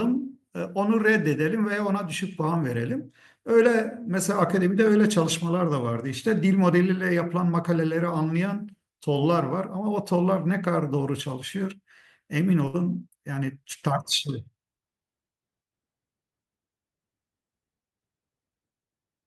e, onu reddedelim veya ona düşük puan verelim. Öyle mesela akademide öyle çalışmalar da vardı. İşte dil modeliyle yapılan makaleleri anlayan tollar var ama o tollar ne kadar doğru çalışıyor emin olun yani tartışılır.